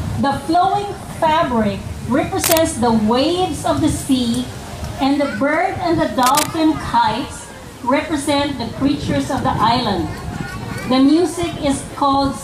The flowing fabric represents the waves of the sea, and the bird and the dolphin kites represent the creatures of the island. The music is called